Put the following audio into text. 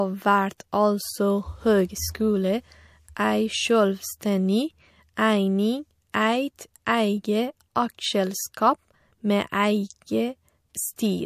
av vert altså høgskulen ei sjølvstendig eining, eit eige aksjeselskap med eige styre.